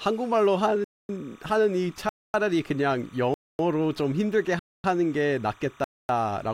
한국말로 하는 하는 이 차라리 그냥 영어로 좀 힘들게 하는 게 낫겠다라고